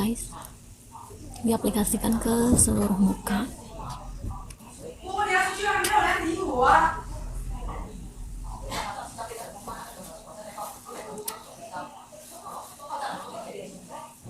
guys diaplikasikan ke seluruh muka